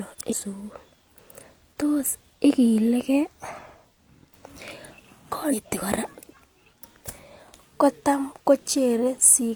sugul, tos igilegee, konetik koraa kotam kochere sigiik